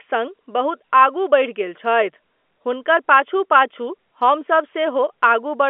सङ्ग बहुत आगू बढ़ि गेल छथि, हुनकर पाछू पाछू हमसब सेहो आगू